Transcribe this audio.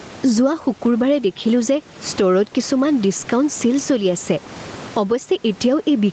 যোৱা শুকুৰবাৰে দেখিলোঁ যে ষ্ট'ৰত কিছুমান ডিছকাউণ্ট ছে'ল চলি আছে। অৱশ্যে এতিয়াও এই